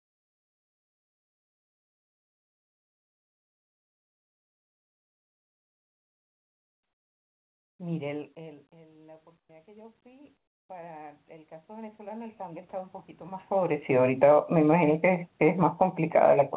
Mire, el, el- el- la oportunidad que yo fui para el caso venezolano, el cambio estaba un poquito más favorecido. Ahorita me imagino que, que es más complicada la